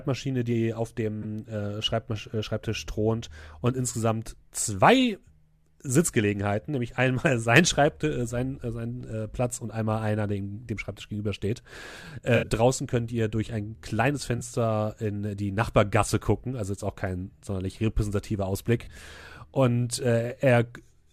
Schreibmaschine, die auf dem äh, äh Schreibtisch thront und insgesamt zwei Sitzgelegenheiten, nämlich einmal sein Schreibtisch, äh, sein, äh, sein äh, Platz und einmal einer, der dem Schreibtisch gegenübersteht. Äh, draußen könnt ihr durch ein kleines Fenster in die Nachbargasse gucken, also jetzt auch kein sonderlich repräsentativer Ausblick. Und äh, er